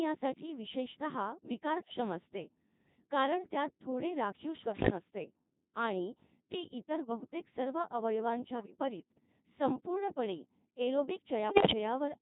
इस्केमियासाठी विशेषतहा विकारक्षम असते कारण त्यात थोडे राखीव श्वसन असते आणि ती इतर बहुतेक सर्व अवयवांच्या विपरीत, संपूर्णपणे एरोबिक चयापचयावर